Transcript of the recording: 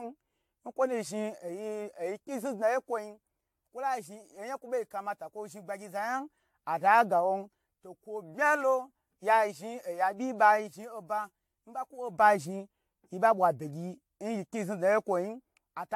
nkwo nu zhni ayi kai zni dna ye nkwoyi kwa zhni oyan kwo bo kamata kwo zhni gbagyi zayan ata gawon to kwo bma lo ya zhni oya bya ba zhni ba nba ku ob zhni yi ba bwa bye gyi nyikni zni dna ye kwo yin ata